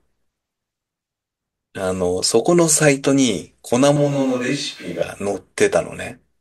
あの、そこのサイトに粉物のレシピが載ってたのね。